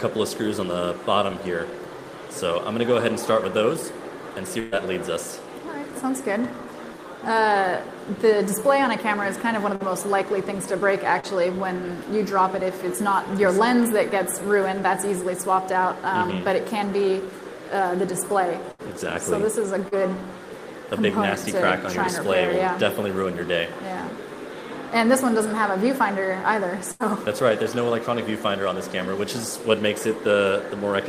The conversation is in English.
a couple of screws on the bottom here. So I'm going to go ahead and start with those and see where that leads us. All right, sounds good. Uh, the display on a camera is kind of one of the most likely things to break actually when you drop it. If it's not your lens that gets ruined, that's easily swapped out, um, mm-hmm. but it can be uh, the display. Exactly. So this is a good. A big nasty crack on your display repair, will yeah. definitely ruin your day. Yeah. And this one doesn't have a viewfinder either, so. That's right. There's no electronic viewfinder on this camera, which is what makes it the, the more